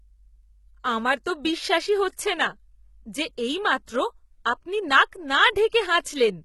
আমার তো বিশ্বাসই হচ্ছে না যে এইমাত্র আপনি নাক না ঢেকে হাঁচলেন!